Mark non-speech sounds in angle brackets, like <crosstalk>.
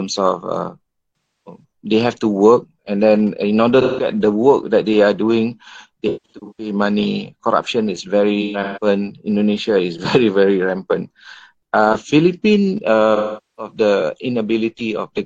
terms of they have to work, and then in order get the work that they are doing, they have to pay money. Corruption is very rampant. Indonesia is <laughs> very, very rampant. Uh, Philippines, uh, the inability of the